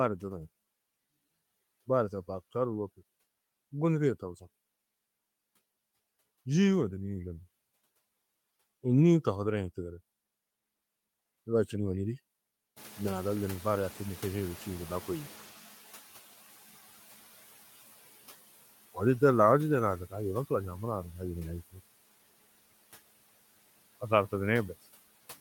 Bari dunnuru ni bari to baptorru wôku guniriê togusã yî-ĩ ônuri-ĩ li, ônuri-ĩ tuhodiri-ĩ tigiri, wečunu ônuri dunodo li ni bari a kiši di čî gunna guyi. Odu lau tidedã gunna yunu turo ñammurã gunna yiginaĩ asartidini bes,